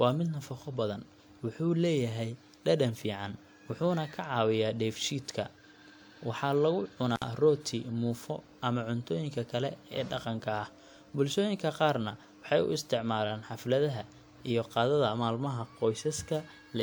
waa mid nafaqo badan, wuxuu leeyahay dhadhan fiican, wuxuuna ka caawiyaa dheefshiidka. Waxaa lagu cunaa rooti, muufo, ama cuntooyinka kale ee dhaqanka ah. Bulshooyinka qaarna waxay u isticmaalaan xafladaha iyo qadada maalmaha qoysaska la